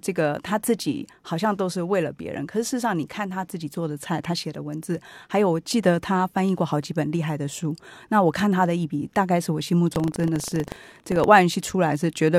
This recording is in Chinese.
这个她自己好像都是为了别人。可是事实上，你看她自己做的菜，她写的文字，还有我记得她翻译过好几本厉害的书。那我看她的一笔，大概是我心目中真的是这个外语系出来是绝对